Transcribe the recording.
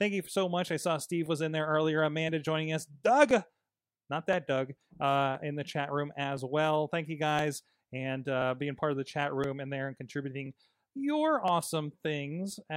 Thank you so much. I saw Steve was in there earlier. Amanda joining us. Doug, not that Doug, uh, in the chat room as well. Thank you guys and uh, being part of the chat room in there and contributing your awesome things